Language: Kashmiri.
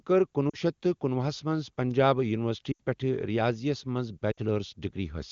کٔر کنۄہ شیتھ کنُۄہ ہَس منٛز پنجاب یونیورسٹی پٮ۪ٹھ ریاضی یَس منٛز بیچلرٕچ ڈگری حٲصِل۔